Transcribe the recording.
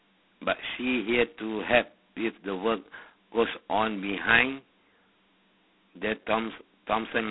but she here to help with the work goes on behind the Thomson Thomson